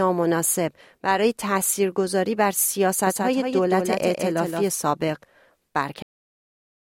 نامناسب برای تاثیرگذاری بر سیاست های دولت ائتلافی سابق برکنار